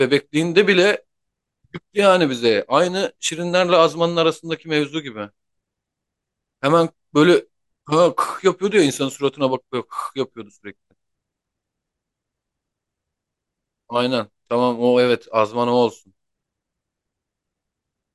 bebekliğinde bile küktü yani bize. Aynı şirinlerle azmanın arasındaki mevzu gibi. Hemen böyle ha, kık yapıyordu ya insanın suratına bakıyor kık yapıyordu sürekli. Aynen. Tamam o evet azman o olsun.